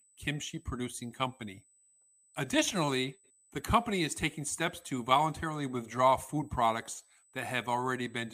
kimchi producing company. Additionally, the company is taking steps to voluntarily withdraw food products that have already been